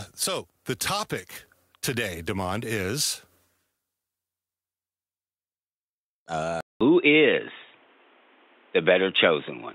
so the topic today, Demond, is uh, who is the better chosen one?